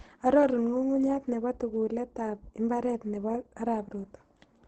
Arorun ng'ung'uny'aat ne po tuguletap iimbaareet ne po arap ruto